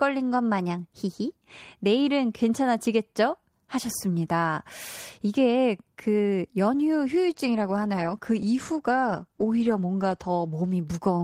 걸린 것 마냥. 히히. 내일은 괜찮아지겠죠? 하셨습니다. 이게 그 연휴 휴일증이라고 하나요? 그 이후가 오히려 뭔가 더 몸이 무거운